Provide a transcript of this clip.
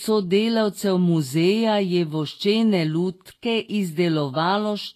sodelavcev muzeja je voščene lutke izdelovalo